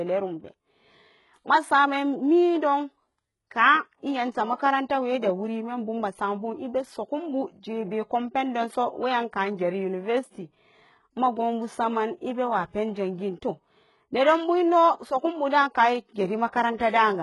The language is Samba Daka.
lerumpe masamen midon ka makarantawe dawori membu masambun iben sogunbu jebe kum pendonso weyan ka geri university magobu saman ibewa pen jangin toh medonbu ino sogun buda ka igeri makaranta daga